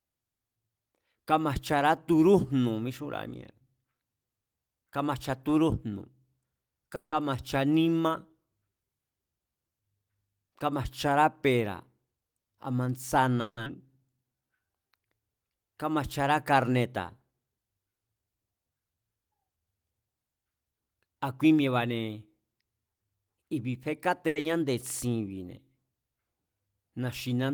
kámajchará turújnu̱ mixúnra̱a míée̱ne̱, kamajcha túrújnu̱, kámajcha nímá, kámajchará pera̱, a manzana̱ní, kámajchará carneta̱, a̱ kui mi̱e̱ba̱ne̱, i̱bi̱ fekateñá nde̱tsi̱nbi̱ne̱, na̱xi̱anda